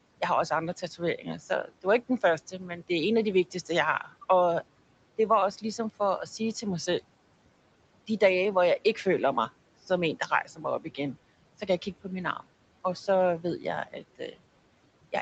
jeg har også andre tatoveringer, så det var ikke den første, men det er en af de vigtigste, jeg har. Og det var også ligesom for at sige til mig selv, de dage, hvor jeg ikke føler mig som en, der rejser mig op igen, så kan jeg kigge på min arm. Og så ved jeg, at øh, jeg